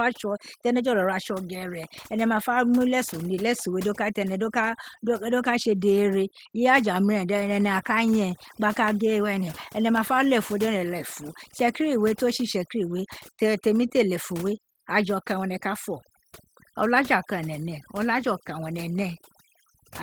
atsọ, swne jolo ro ataọ ghẹrẹ ẹnẹ ma fẹ mu lẹsun ni lẹsun we tẹnẹ do ka tse deghere, iraja miren ẹnẹ a ka yẹn gba ka do ẹnẹ ma fẹ lẹfun dẹnẹ lefen. Itsekiri to tse itsẹkiri we temi telefu we, aja oka owun ẹnẹ nẹ